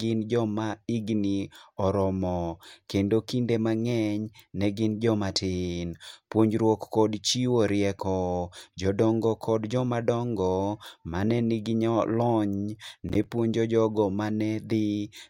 gin joma igni oromo. Kendo kinde mang'eny ne gin joma tin. Puonjruok kod chiwo rieko. Jodongo kod joma dongo ma ne nigi lony, ne puonjo jogo mane dhi